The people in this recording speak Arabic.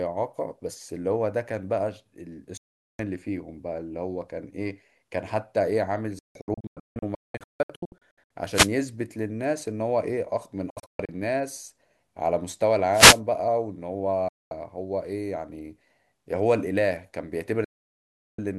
بإعاقة بس اللي هو ده كان بقى ش- ال- اللي فيهم بقى اللي هو كان ايه كان حتى ايه عامل زي حروب ما بينه وما بين اخواته عشان يثبت للناس ان هو ايه أخ من اخطر الناس على مستوى العالم بقى وان هو هو ايه يعني هو الإله كان بيعتبر